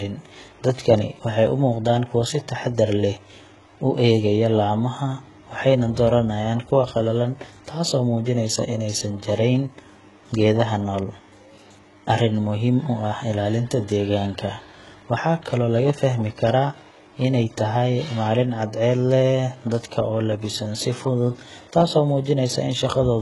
karin. Dadkani waxay u muuqdaan kuwo si taxaddar leh u eegaya laamaha, waxayna dooranayaan kuwa qalalan, taasoo muujinaysa in aysan jarayn geedaha nool arrin muhiim u ah ilaalinta deegaanka. Waxaa kaloo laga fahmi karaa inay tahay maalin cadceed leh, dadka oo labisan si fudud, taasoo muujinaysa in shaqadoodu